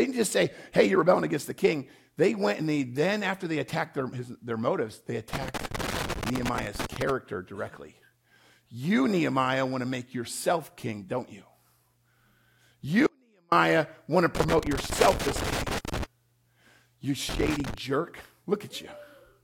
didn't just say, hey, you're rebelling against the king. They went and they, then, after they attacked their, his, their motives, they attacked Nehemiah's character directly. You, Nehemiah, want to make yourself king, don't you? You, Nehemiah, want to promote yourself as king. You shady jerk. Look at you.